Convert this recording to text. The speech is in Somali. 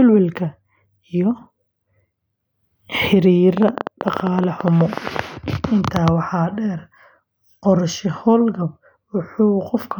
welwelka la xiriira dhaqaale xumo. Intaa waxaa dheer, qorshe hawlgab wuxuu qofka